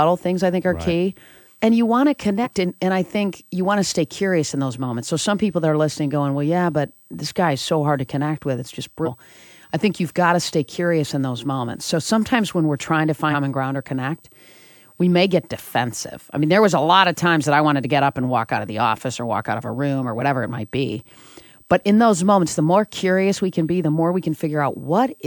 things I think are right. key and you want to connect and, and i think you want to stay curious in those moments so some people that are listening going well yeah but this guy is so hard to connect with it's just brutal i think you've got to stay curious in those moments so sometimes when we're trying to find common ground or connect we may get defensive i mean there was a lot of times that i wanted to get up and walk out of the office or walk out of a room or whatever it might be but in those moments the more curious we can be the more we can figure out what